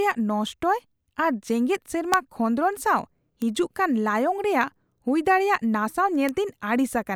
ᱨᱮᱭᱟᱜ ᱱᱚᱥᱴᱚᱭ ᱟᱨ ᱡᱮᱜᱮᱫ ᱥᱮᱨᱢᱟ ᱠᱷᱚᱸᱫᱨᱚᱱ ᱥᱟᱣ ᱦᱤᱡᱩᱜ ᱠᱟᱱ ᱞᱟᱭᱚᱝ ᱨᱮᱭᱟᱜ ᱦᱩᱭ ᱫᱟᱲᱮᱭᱟᱜ ᱱᱟᱥᱟᱣ ᱧᱮᱞᱛᱮᱧ ᱟᱹᱲᱤᱥ ᱟᱠᱟᱱᱟ